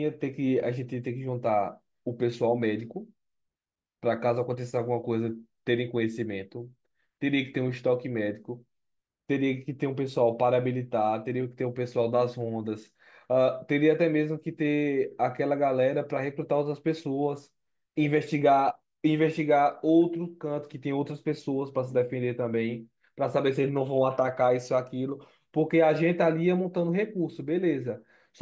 é ter que, a gente tem que juntar o pessoal médico, para caso aconteça alguma coisa, terem conhecimento. Teria que ter um estoque médico. teria que ter um pessoal paramilitar, teria que ter um pessoal das rondas, ah, teria até mesmo que ter aquela galera para recrutar outras pessoas, investigar, investigar outro canto que tem outras pessoas para se defender também, para saber se eles não vão atacar isso ou aquilo, porque a gente ali ia montando recurso, beleza. Só